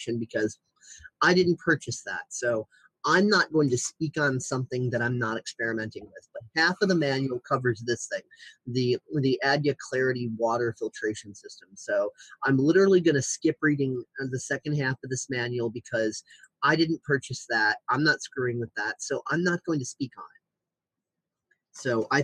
because I didn't purchase that. So I'm not going to speak on something that I'm not experimenting with, but half of the manual covers this thing, the the Adya Clarity water filtration system. So I'm literally going to skip reading uh, the second half of this manual because I didn't purchase that. I'm not screwing with that, so I'm not going to speak on it. So I